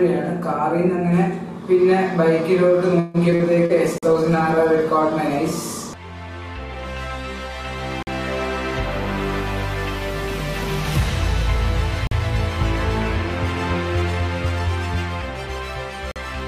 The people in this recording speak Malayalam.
വഴിയാണ് കാറിൽ നിന്ന് അങ്ങനെ പിന്നെ ബൈക്കിലോട്ട് നോക്കിയപ്പോഴത്തേക്ക് S thousand R R record nice